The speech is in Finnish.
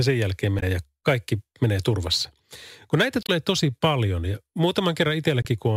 sen jälkeen menee ja kaikki menee turvassa. Kun näitä tulee tosi paljon ja muutaman kerran itselläkin, kun